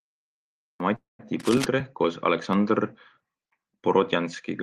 Mati Põldre koos Aleksandr Borodjanskiga.